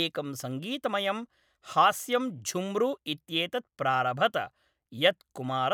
एकं सङ्गीतमयं हास्यं झुम्रू इत्येतत् प्रारभत, यत् कुमारस्य